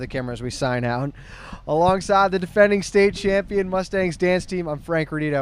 the camera as we sign out. Alongside the defending state champion Mustangs dance team, I'm Frank Rodito.